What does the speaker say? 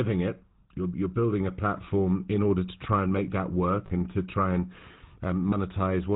living it. You're you're building a platform in order to try and make that work and to try and um, monetize what